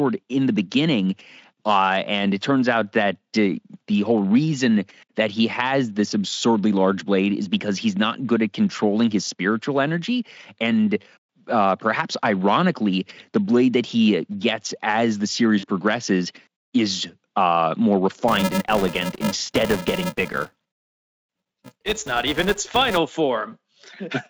sword in the beginning. Uh, and it turns out that uh, the whole reason that he has this absurdly large blade is because he's not good at controlling his spiritual energy. And uh, perhaps ironically, the blade that he gets as the series progresses is uh, more refined and elegant instead of getting bigger it's not even its final form.